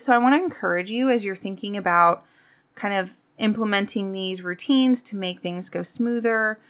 So I want to encourage you as you're thinking about kind of implementing these routines to make things go smoother